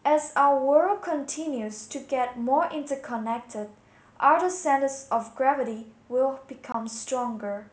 as our world continues to get more interconnected other centres of gravity will become stronger